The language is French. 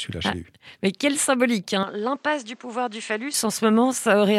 celui-là, je ah, eu. Mais quelle symbolique hein. L'impasse du pouvoir du phallus, en ce moment, ça aurait,